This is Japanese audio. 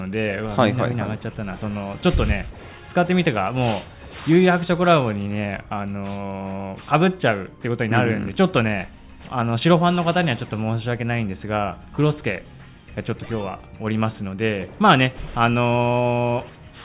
のでうわ、はいはい、な上がっちゃったな、そのちょっとね使ってみてがもう有白書コラボにねあのか、ぶっちゃうってことになるんで、うん、ちょっとねあの白ファンの方にはちょっと申し訳ないんですがクロスケがちょっと今日はおりますのでまあねあの